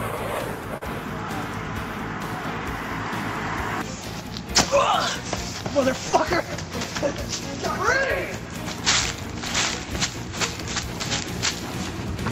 motherfucker!